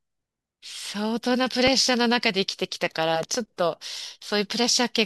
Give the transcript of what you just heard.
相当なプレッシャーの中で生きてきたから、ちょっと、そういうプレッシャー系